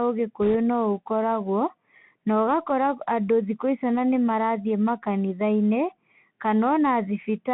ũgĩkũyũ no ũkoragwo, na ũgakora andũ thikũ ici ona nĩmarathiĩ makanithainĩ, kana ona thibitarĩ,